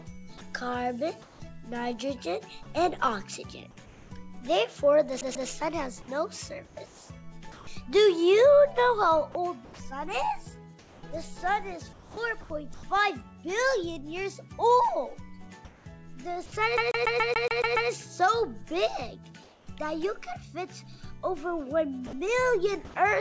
carbon, nitrogen, and oxygen. Therefore, the sun has no surface. Do you know how old the sun is? The sun is 4.5 billion years old. The sun is so big that you can fit over 1 million Earths